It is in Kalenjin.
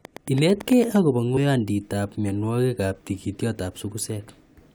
inet kei akopa ngoiyantitap mianwokik ap tigityotap sugusek